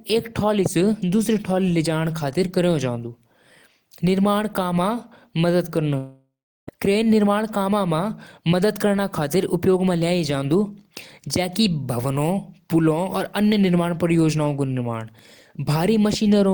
निचोड़दु। यो माणस